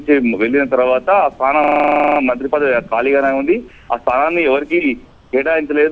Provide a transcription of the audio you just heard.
నుంచి వెళ్ళిన తర్వాత ఆ స్థానం మంత్రి పదవి ఖాళీగానే ఉంది ఆ స్థానాన్ని ఎవరికి కేటాయించలేదు